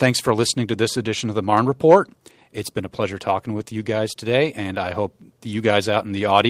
thanks for listening to this edition of the Marne Report. It's been a pleasure talking with you guys today, and I hope you guys out in the